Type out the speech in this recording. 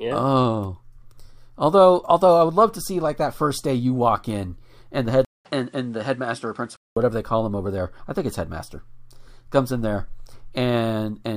Oh. Although although I would love to see like that first day you walk in and the head and, and the headmaster or principal or whatever they call them over there. I think it's headmaster. Comes in there and and